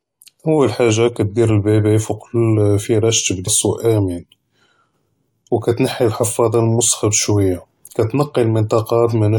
אול חאגה כתדִיר לבּיבי פוק פראש תבדִיל חאצ ואמן, וּכתנחִי אלחפאצָה למוּסכָּה בשוִיָה, כּתנקִי אלמנטִקה בּמנאשף